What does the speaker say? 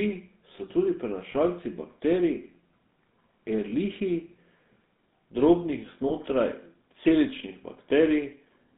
so tudi prenašalci bakterij erlihij, drobnih znotraj celičnih bakterij,